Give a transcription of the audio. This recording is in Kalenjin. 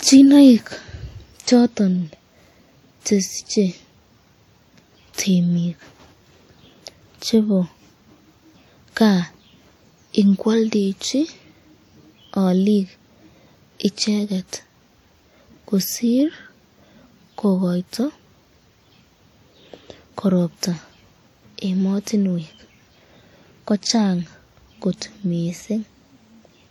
Kelchinoik choton chesiche temik chebo kas inoaldechi bik icheket kosir kokoiyto korobta ematinwek, ko chang kot mising,